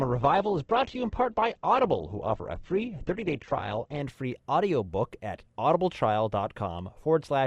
Revival is brought to you in part by Audible, who offer a free 30-day trial and free audiobook at audibletrial.com forward slash